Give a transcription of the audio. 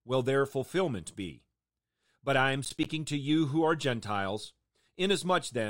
will their fulfillment be? But I am speaking to you who are Gentiles. Inasmuch then